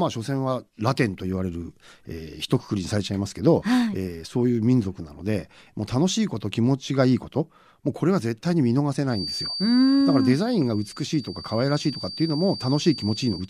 まあ所詮はラテンと言われる、えー、一括りにされちゃいますけど、はい、えー、そういう民族なのでもう楽しいこと気持ちがいいこともうこれは絶対に見逃せないんですよだからデザインが美しいとか可愛らしいとかっていうのも楽しい気持ちいいのう